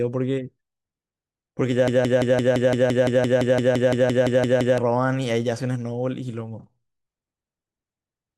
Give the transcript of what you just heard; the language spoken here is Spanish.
porque, porque roban y ahí ya hacen snowball y lomo.